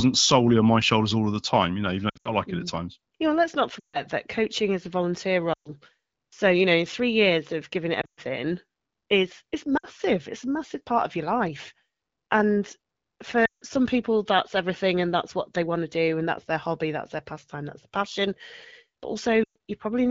wasn't solely on my shoulders all of the time. You know, even though it felt like it at mm. times. You know, let's not forget that coaching is a volunteer role. So you know, three years of giving everything is is massive. It's a massive part of your life. And for some people that's everything and that's what they want to do and that's their hobby, that's their pastime, that's their passion. But also you probably